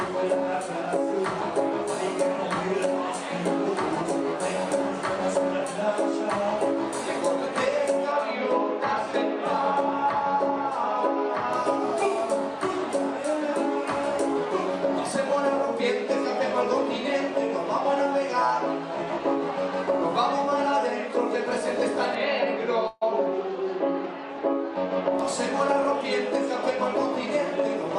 Y cuando te des un cabrón, hazle pa ya tengo al dominente Nos vamos a navegar, nos vamos para adentro que el presente está en el corazón al continente, nos